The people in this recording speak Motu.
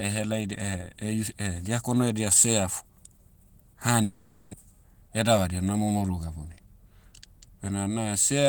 ehelaida- ehe- eheis- eh- diakono edia f- hani, edavaria na momoru gabunai. Bena na sea